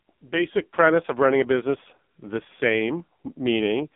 basic premise of running a business the same? Meaning,